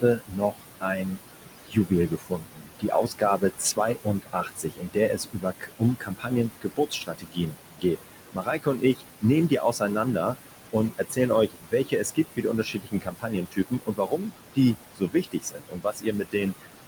noch ein Juwel gefunden, die Ausgabe 82, in der es über, um Kampagnen Geburtsstrategien geht. Mareike und ich nehmen die auseinander und erzählen euch, welche es gibt für die unterschiedlichen Kampagnentypen und warum die so wichtig sind und was ihr mit denen